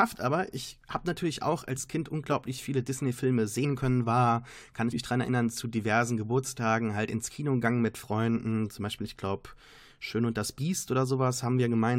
geschafft, aber ich habe natürlich auch als Kind unglaublich viele Disney-Filme sehen können, war, kann ich mich daran erinnern, zu diversen Geburtstagen halt ins Kino gegangen mit Freunden. Zum Beispiel, ich glaube, Schön und das Biest oder sowas haben wir gemeinsam